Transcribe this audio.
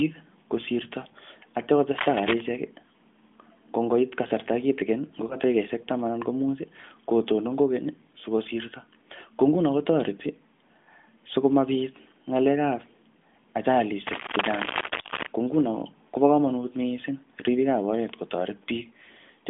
biik kosirto. Atya kotestai karishek, ko ngokoit kasarta kitikin, ngo dakikeshek taman anan ko mut, kotonon kokeny, sikosirto. Ko nguno kotoreti, sikomaa biik ngalekab ajalishek chechang. Ko nguno, kobo komonut missing ribikab oret kotoret biik